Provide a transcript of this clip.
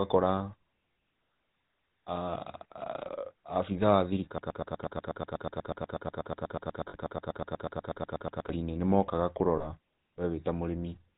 ũgakora na abĩthaa a thĩrĩkarĩ inĩ, nĩmokaga kũrora we wĩ ta mũrĩmi